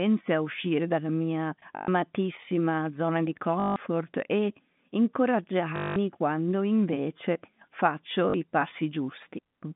a uscire dalla mia amatissima zona di comfort e incoraggiarmi quando invece faccio i passi giusti. Un